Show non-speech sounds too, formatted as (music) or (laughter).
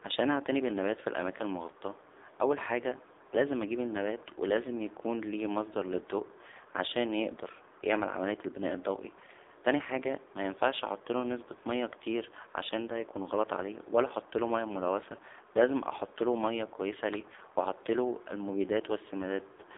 عشان اعتنى بالنبات فى الاماكن المغطاه اول حاجه لازم اجيب النبات ولازم يكون ليه مصدر للضوء عشان يقدر يعمل عملية البناء الضوئى تانى حاجه مينفعش احطله نسبة مياه كتير عشان دا هيكون غلط عليه ولا احطله مياه ملوثه لازم احطله مياه كويسه (noise) ليه واحطله المبيدات و السمادات